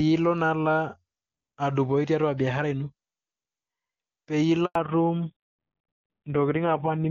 pilo naa adupoyu tiatua biashara ino. Peiyie ilo atum intokitin apa